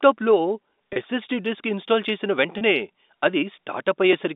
ల్యాప్టాప్లో SSD disk install చేసిన వెంటనే అది స్టార్ట్అప్ అయ్యేసరికి